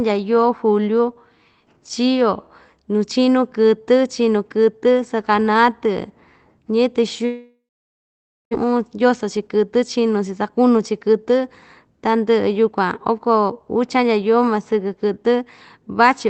ndya yoo juliu chiyo nu chinu kɨtɨ chinu kɨtɨ sakaná‑tɨ ñi'i‑tɨ xu'un xu'un yoso‑chi kɨtɨ chinu‑chi sakunu‑chi kɨtɨ tandɨ'ɨ yukuan oko ucha ndya yoo ma sɨkɨ kɨtɨ vachi